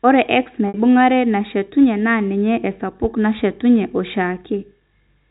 Ore X naibung'are nashetunye naa ninye esapuk nashetunye eoshiake.